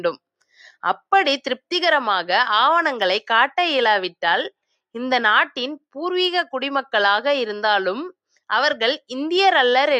வேண்டும் அப்படி திருப்திகரமாக ஆவணங்களை காட்ட இயலாவிட்டால் இந்த நாட்டின் பூர்வீக குடிமக்களாக இருந்தாலும் அவர்கள் இந்தியர் அல்லர்